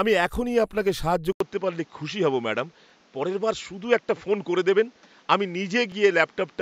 আমি এখনই আপনাকে সাহায্য করতে পারলে খুশি হব ম্যাডাম। পরের বার শুধু একটা ফোন করে দেবেন, আমি নিজে গিয়ে ল্যাপটপটা